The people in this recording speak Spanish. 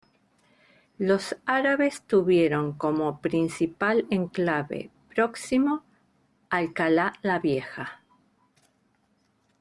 Los árabes tuvieron como principal enclave próximo, Alcalá la Vieja.